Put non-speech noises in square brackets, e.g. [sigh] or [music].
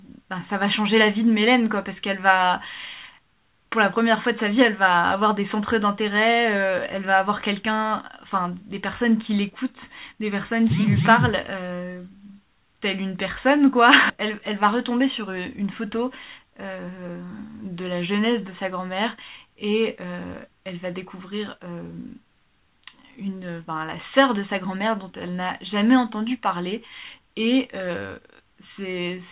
ben, ça va changer la vie de Mélène, quoi, parce qu'elle va, pour la première fois de sa vie, elle va avoir des centres d'intérêt, euh, elle va avoir quelqu'un, enfin, des personnes qui l'écoutent, des personnes qui lui parlent, euh, telle une personne, quoi. [laughs] Elle, va retomber sur une photo euh, de la jeunesse de sa grand-mère et elle va découvrir une, ben, la sœur de sa grand-mère dont elle n'a jamais entendu parler et